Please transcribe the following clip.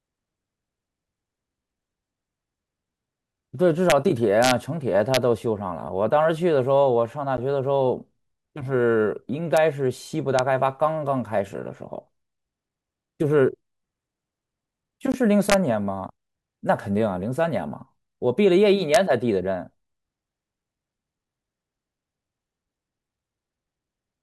对，至少地铁啊、城铁它都修上了。我当时去的时候，我上大学的时候，就是应该是西部大开发刚刚开始的时候。就是零三年嘛，那肯定啊，零三年嘛，我毕了业一年才递的震